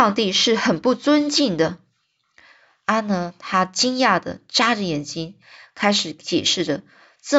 帝是很不尊敬的。阿呢，他惊讶的眨着眼睛，开始解释着：“怎